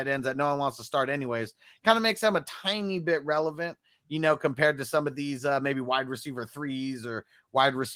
ends that no one wants to start, anyways. Kind of makes them a tiny bit relevant, you know, compared to some of these uh, maybe wide receiver threes or wide receiver